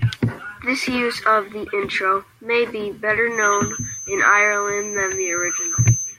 This use of the intro may be better known in Ireland than the original.